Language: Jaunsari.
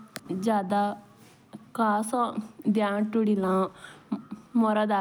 आचे डेकुनोक या कोटुई ड्रामे मुजा कोटुई